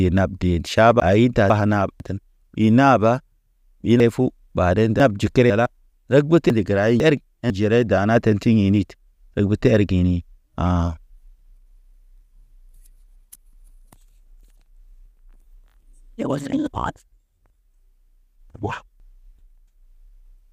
ge nab ded ʃaba hanaba ayi taten i naaba. I nab ju kere fu ɓaden ndala ɗeg gut erik, ḛnde gəraye jere dana tenti init. E guterek ini